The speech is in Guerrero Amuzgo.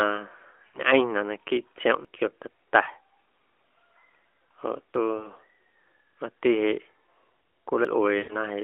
nñꞌeⁿnaꞌ naquiiꞌ tsiomꞌ ñequio ta̱ta̱ joꞌ tsuu mati jeꞌ coleilꞌueeꞌna jeꞌ